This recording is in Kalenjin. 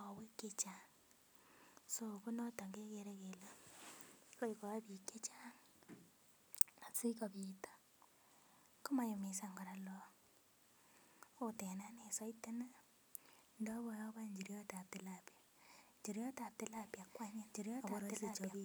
kowek chechang so ko noton kegere kele igoigoi biik chechang asikobit komaumisan kora lagok, ot en anee soiti ndoboe oboe njiryot ab Tilapia, njiryot ab Tilapia kwanyiny ako roisi chobenyin,